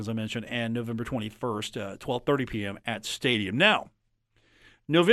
as I mentioned, and November 21st, uh, 12:30 p.m. at Stadium. Now, November